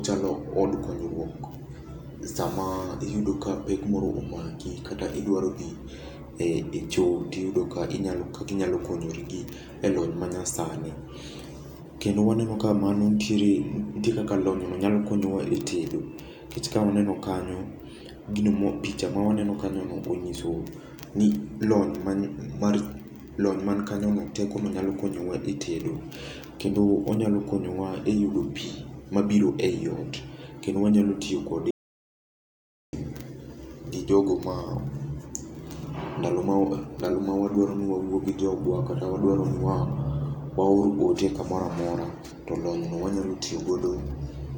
Ochalo od knyruok, sama iyudo ka pek moro omaki kata idwaro dhi e cho, tiyudo ka inyalo konyori gi e lony manyasani. Kendo waneno ka mano, nitiere nitie kaka lony no nyalo konyo wa e tedo. Nikech ka waneno kanyo, gino ma picha ma waneno kanyo no onyiso ni lony mar, lony man kanyo no, teko no nyalo konyo wa e tedo. Kendo onyalo konyo wa e yudo pi mabiro ei ot. Kendo wanyalo tiyo kode gi jogo ma, ndalo ma, ndalo ma wadwaro ni wawuo gi jogo, kata wadwaro ni waor ote kamoro amora to lony no wanyalo tiyo godo